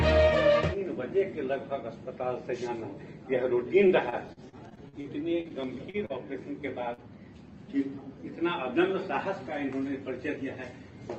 बजे के लगभग अस्पताल से जाना यह रूटीन रहा इतने गंभीर ऑपरेशन के बाद इतना अदम्य साहस का इन्होंने परिचय दिया है